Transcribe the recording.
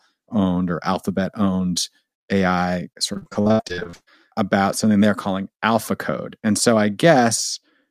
owned or Alphabet owned AI sort of collective, about something they're calling AlphaCode. And so I guess